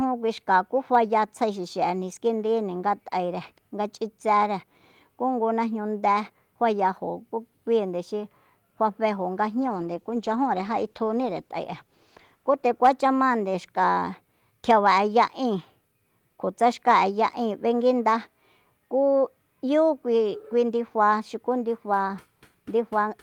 kui xa ku faya tjsaexixi'e niskindi nga t'aere nga ch'itsere ku ngu najñunde fayajo ku kuinde xi fafejo nga jñúunde ku nchyajunde ja itjunire t'ae'e ku nde kuacha mande tjiaba'e ya'in kjotsa tjiaba'e ya'in b'enguinda ku 'yú kui- kui ndifa xuku ndifa- ndifa